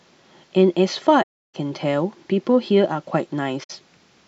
and as far can tell people here are quite nice